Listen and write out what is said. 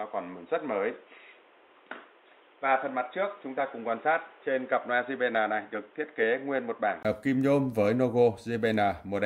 còn rất mới và phần mặt trước chúng ta cùng quan sát trên cặp loa JBL này được thiết kế nguyên một bảng hợp kim nhôm với logo JBL model